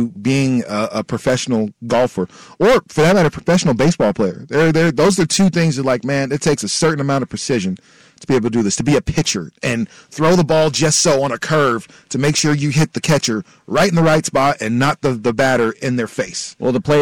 being a, a, professional golfer, or for that matter, professional baseball player. There, there, those are two things that, like, man, it takes a certain amount of precision to be able to do this. To be a pitcher and throw the ball just so on a curve to make sure you hit the catcher right in the right spot and not the the batter in their face. Well, the players